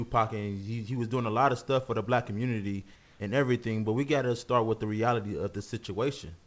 Tupac, and he, he was doing a lot of stuff for the black community and everything. But we got to start with the reality of the situation.